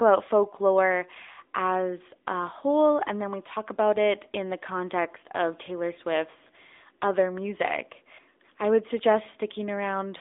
about folklore as a whole, and then we talk about it in the context of Taylor Swift's other music. I would suggest sticking around